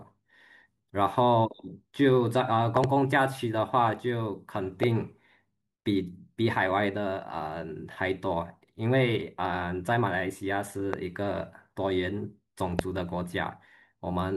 然后就在啊、呃公共假期的话，就肯定比比海外的啊、呃还多，因为啊、呃在马来西亚是一个多元种族的国家，我们